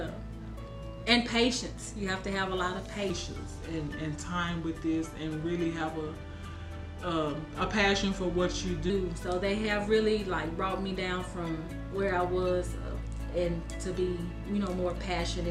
and patience. You have to have a lot of patience and, and time with this and really have a um, a passion for what you do. So they have really like brought me down from where I was uh, and to be, you know, more passionate